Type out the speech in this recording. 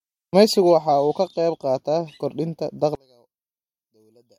Kalluumaysigu waxa uu ka qayb qaataa kordhinta dakhliga dawladda.